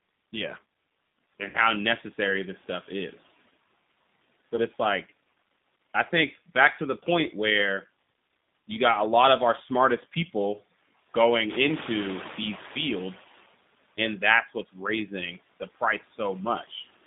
Yeah. And how necessary this stuff is. But it's like I think back to the point where you got a lot of our smartest people going into these fields and that's what's raising the price so much